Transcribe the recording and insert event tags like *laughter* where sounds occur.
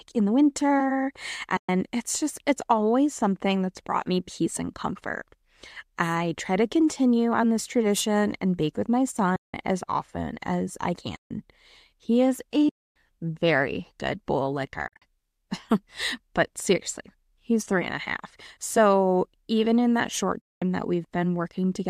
like in the winter and it's just it's always something that's brought me peace and comfort. I try to continue on this tradition and bake with my son as often as I can. He is a very good bowl licker. *laughs* but seriously, he's three and a half. So even in that short time that we've been working